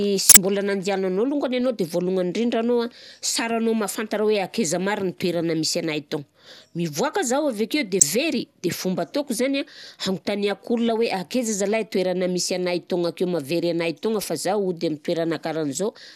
sy mbôla nandianan'ol lôngany alôha de vôlôgnany ndrindra alôha sara anao mahafantatra hoe akaiza marigny toeragna misy anahy tô. Mivoaka zah avekeo de very de fomba ataoko zainy a: hagnontaniako olona hoe akaiza zalah toeragna misy anahy tôgna toeragna mahavery anahy tôgna fa zaho hody amin'ny toeragna karahan'zô,